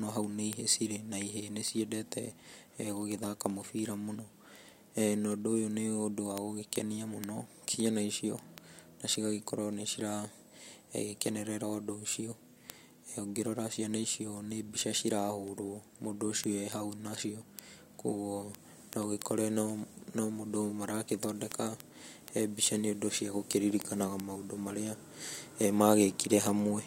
hau nĩ ihĩĩ cirĩ, na ihĩĩ nĩ ciendete gũgĩthaka mũbira mũno. Na ũndũ ũyũ nĩ ũndũ wa gũgĩkenia mũno ciana icio, na cigagĩkorwo nĩ ciragĩkenerera ũndũ ũcio. Ũngĩrora ciana icio nĩ mbica cirahũrwo mũndũ ũcio ee hau nacio. Kogwo no ũgĩkore no mũndũ maragĩthondeka mbica nĩ ũndũ ciĩgũkĩririkanaga maũndũ marĩa magĩkire hamwe.